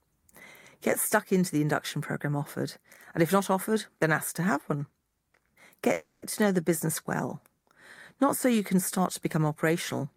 Get stuck into the induction programme offered, and if not offered, then asked to have one. Get to know the business well, not so you can start to become operational,